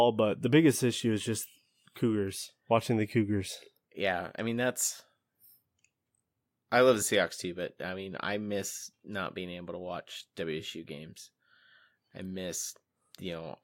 but the biggest issue is just Cougars. Watching the Cougars. Yeah, I mean that's I love the Seahawks too, but I mean, I miss not being able to watch WSU games. I miss, you know,